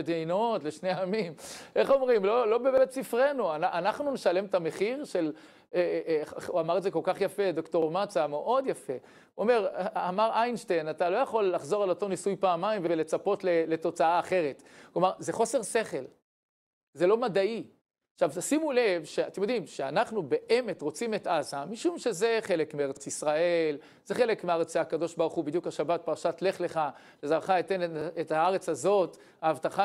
מדינות לשני עמים. איך אומרים? לא, לא בבית ספרנו, אנחנו נשלם את המחיר של... אה, אה, הוא אמר את זה כל כך יפה, דוקטור מצה, מאוד יפה. הוא אומר, אמר איינשטיין, אתה לא יכול לחזור על אותו ניסוי פעמיים ולצפות לתוצאה אחרת. כלומר, זה חוסר שכל. זה לא מדעי. עכשיו, תשימו לב, שאתם יודעים, שאנחנו באמת רוצים את עזה, משום שזה חלק מארץ ישראל, זה חלק מארץ הקדוש ברוך הוא, בדיוק השבת פרשת לך לך, לזרעך אתן את הארץ הזאת, ההבטחה